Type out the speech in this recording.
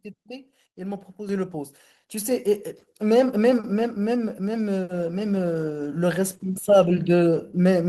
société, ils m'ont proposé le poste. Tu sais, et- et même, même, même, même, même, euh, même, euh, le responsable de, même,